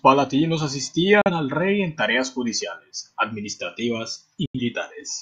palatinos asistían al rey en tareas judiciales, administrativas y militares.